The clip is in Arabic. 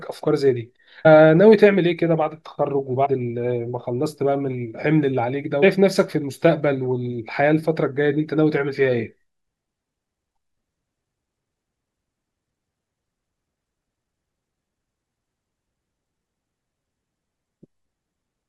افكار زي دي ناوي تعمل ايه كده بعد التخرج وبعد ال- ما خلصت بقى من الحمل اللي عليك دوت شايف نفسك في المستقبل والحياة الفترة الجاية دي انت ناوي تعمل فيها ايه